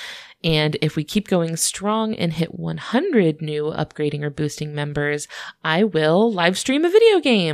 And if we keep going strong and hit 100 new upgrading or boosting members, I will live stream a video game.